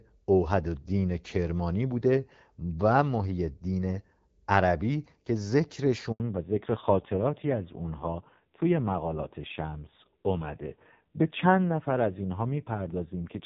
اوهد دین کرمانی بوده و محی دین عربی که ذکرشون و ذکر خاطراتی از اونها توی مقالات شمس اومده به چند نفر از اینها میپردازیم که